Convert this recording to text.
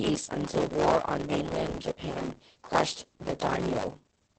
peace until war on mainland Japan crushed the Daimyo.